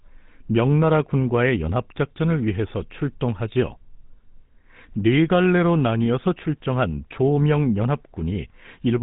명나라 군과의 연합작전을 위해서 출동하지요. 네 갈래로 나뉘어서 출정한 조명 연합군이